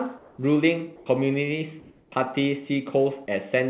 ruling Communist Party see coals as